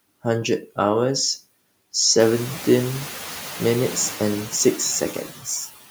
hundred hours seventeen minutes and six Seconds